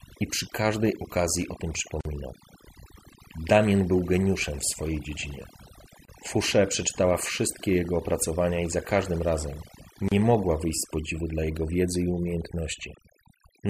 i przy każdej okazji o tym przypominał. Damien był geniuszem w swojej dziedzinie. Fouché przeczytała wszystkie jego opracowania i za każdym razem nie mogła wyjść z podziwu dla jego wiedzy i umiejętności.